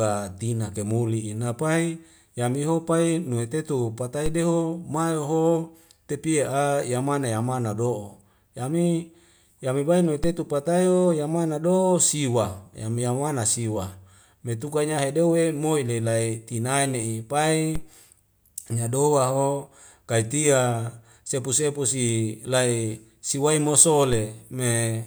tuka tina kamulia napai yamiho pai nuwe tetu patai deho maeho tepie a yamane yamana do'o yami yami bae nawei tetu patai ho yang mana do siwa yame yawana siwa metukanya hedeu he moi ni lai tinae ne'i pae nyadowa ho kaitia sepu sepu si lae siwae mosole me